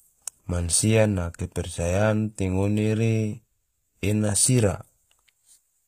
mansia na kepercayaan te ngone re ena sira